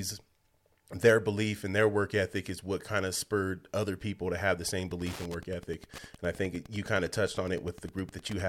their belief and their work ethic is what kind of spurred other people to have the same belief and work ethic. And I think you kind of touched on it with the group that you